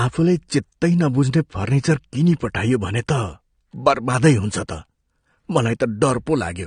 आफूलाई चित्तै नबुझ्ने फर्निचर किनिपठाइयो भने त बर्बादै हुन्छ त। मलाई त डर पो लाग्यो।